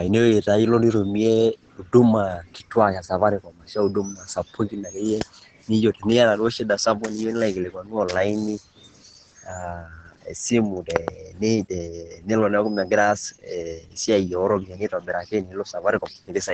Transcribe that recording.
ene wueji taa ilo nitumie huduma kituak e safaricom ashu huduma sapukin akeyie, teniyata duo shida sapuk anaa teniyeu nilo aikilikuanu olaini, esimu enelo neeku megira aas esia o ropiani aitobiraki nilo safaricom